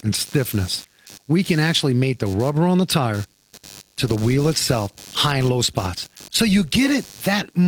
and stiffness. We can actually mate the rubber on the tire to the wheel itself, high and low spots. So you get it that